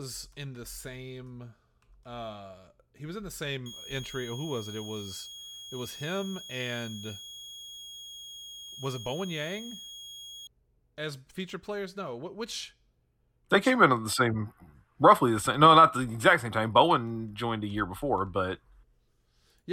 was in the same uh he was in the same entry. Who was it? It was it was him and was it Bowen Yang as featured players? No, Wh- which they came in at the same, roughly the same. No, not the exact same time. Bowen joined a year before, but yeah,